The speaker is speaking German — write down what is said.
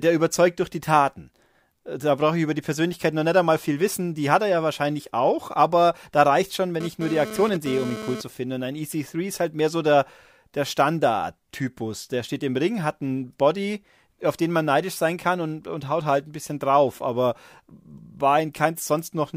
der überzeugt durch die Taten. Da brauche ich über die Persönlichkeit noch nicht einmal viel wissen. Die hat er ja wahrscheinlich auch, aber da reicht schon, wenn ich nur die Aktionen sehe, um ihn cool zu finden. Und ein EC3 ist halt mehr so der, der Standard-Typus. Der steht im Ring, hat einen Body, auf den man neidisch sein kann und, und haut halt ein bisschen drauf, aber war in keins sonst noch